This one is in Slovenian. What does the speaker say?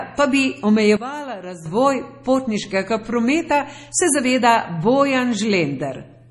pa bi omejevala razvoj potniškega prometa, se zaveda Bojan Žlender.